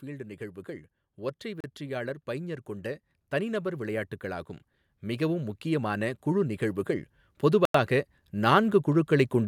field நிகழ்வுகள் ஒற்றை வெற்றியாளர் பைஞ்சர் கொண்ட தனிநபர் விளையாட்டுகளாகும், மிகவும் முக்கியமான குழு நிகழ்வுகள் பொதுவாக நான்கு குழுக்களைக்